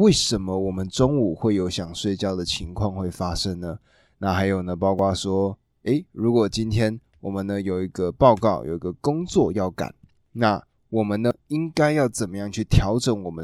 为什么我们中午会有想睡觉的情况会发生呢？那还有呢，包括说，诶，如果今天我们呢有一个报告，有一个工作要赶，那我们呢应该要怎么样去调整我们